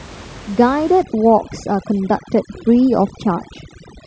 guided walks are conducted free of charge